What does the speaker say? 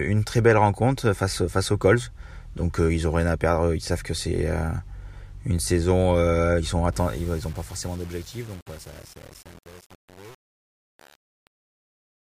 très belle rencontre face, face aux Colts. Donc, euh, ils n'ont rien à perdre. Ils savent que c'est une saison. ils n'ont ils, pas forcément d'objectif. Donc, voilà, c'est intéressant pour eux. moi, j'aime bien. Donc, j'ai vanté